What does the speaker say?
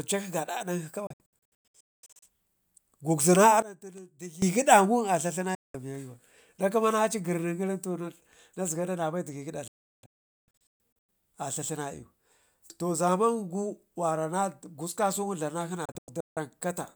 nanchakshi gaada aɗankshi kawai, gugzuna aɗan tinum digə dinawun a tuaatlaa da miya yuwan